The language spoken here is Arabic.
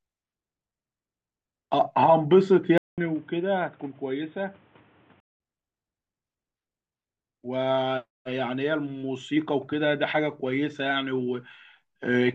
أه، هنبسط يعني وكده هتكون كويسة ويعني هي الموسيقى وكده ده حاجة كويسة يعني